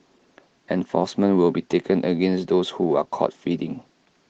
enforcement will be taken against those who are caught feeding